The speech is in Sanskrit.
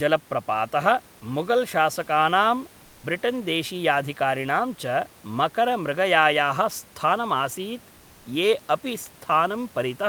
जलप्रपातः मुगल्शासकानां, ब्रिटेन् देशीयाधिकारिणां च मकरमृगयायाः स्थानम् आसीत् ये अपि स्थानं परितः